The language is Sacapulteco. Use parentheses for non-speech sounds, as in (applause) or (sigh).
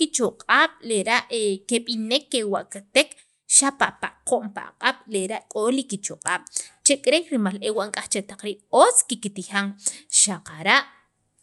kichoq'ab' lera' (hesitation) keb'inek kewa'katek xapa' pi aqo'm pi aq'ab' lera' k'o ki li kichoq'ab' chek'eren rimal ewa' nik'yaj chetaq rii' otz kiktijan xaqara'